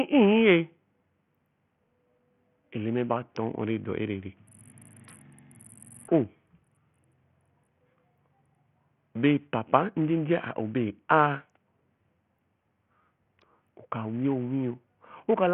En en-ye. Eleme raba tɔɔ ɔ-ɔ rɛ dɔ e-ereri. A-o bɛ papa njeje a-o bɛ e-aa, oka wii onwi yo wẹ oka